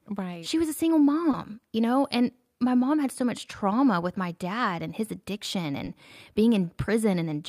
Right. She was a single mom, you know, and my mom had so much trauma with my dad and his addiction and being in prison and in